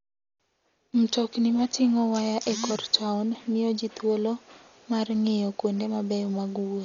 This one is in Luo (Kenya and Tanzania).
Mtokni mating'o waya e kor taon miyo ji thuolo mar ng'iyo kuonde mabeyo mag wuoth.